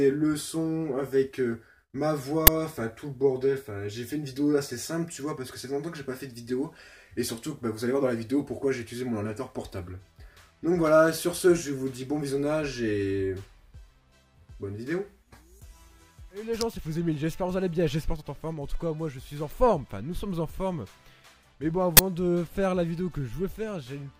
le son avec euh, ma voix, enfin tout le bordel. j'ai fait une vidéo assez simple, tu vois, parce que c'est longtemps que j'ai pas fait de vidéo. Et surtout, bah, vous allez voir dans la vidéo pourquoi j'ai utilisé mon ordinateur portable. Donc voilà, sur ce, je vous dis bon visionnage et bonne vidéo. Salut les gens, c'est Fouzemil, j'espère que vous allez bien, j'espère que vous êtes en forme, en tout cas moi je suis en forme, enfin nous sommes en forme. Mais bon, avant de faire la vidéo que je veux faire, j'ai une